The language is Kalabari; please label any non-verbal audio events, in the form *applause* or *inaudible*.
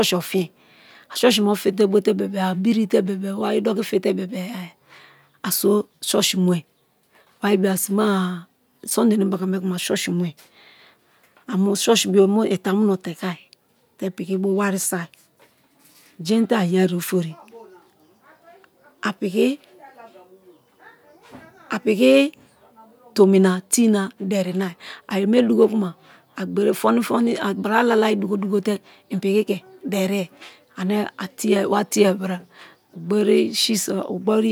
churchi ofiriye church me ofin te bote bebea abi ri te bebere wa ye doki fite bebere a so church mue waribo a sima-a sunday anebaka me kumm a church mure a mu church bo mu itamu no tekai te piki bo wari soi jein te a ye ye ofori a piki *noise* a piki tomi na te̱e̱ na derina a ye me dugu kuma *unintelligible* a bra lalai dugo dugo te i piki ke derie ane a teē wa tēē bra gbori si so